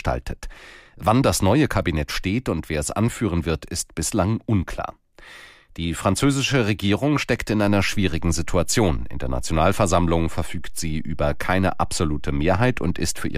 umgestaltet. Wann das neue Kabinett steht und wer es anführen wird, ist bislang unklar. Die französische Regierung steckt in einer schwierigen Situation. In der Nationalversammlung verfügt sie über keine absolute Mehrheit und ist für